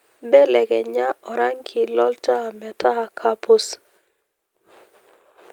belekenya orangi lontaa metaa kapuz